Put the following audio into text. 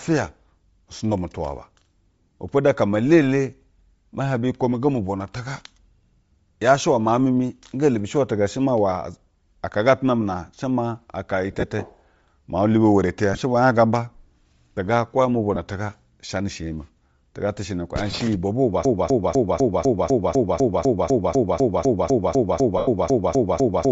lafiya sugda mu tu i waba. Ibɛ podu aka meelele mɛ hiɛg biyikwo mi go mo vwono tɛga yaa shɛ iwɛ miaug mimi ga labishi uwɛ tɛga shɛ maa aka ga atɛ namɛ na shɛ maa ako iyi tɛtɛ, miau-g lubi ewere tɛya shɛ bwo nɛɛ hiɛg gamba kwo zɛ zha mo vwono tɛga i shɛnɛ shɛ ihiɛmɛ o. Tɛga tɛ shɛ nɛ, shiii iyi bwovwu bubassa